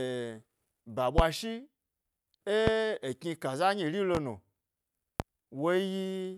eh ba ɓwa shi ė ekni ka za nyi ri lono woyi,